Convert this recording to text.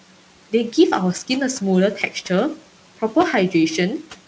they give our skin a smoother texture proper hydration